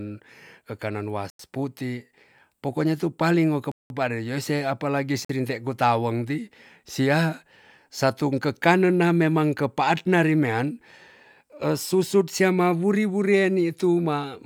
kekanen was puti pokonya tu paling o kepade yose apalagi serinte kutaweng ti sia satung kekanen na memang kepaat na rimean a susut sia ma wuri wuri e nitu ma